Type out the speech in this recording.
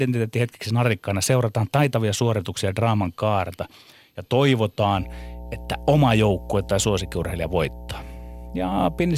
identiteetti hetkeksi narikkaana, seurataan taitavia suorituksia draaman kaarta ja toivotaan, että oma joukkue tai suosikkiurheilija voittaa ja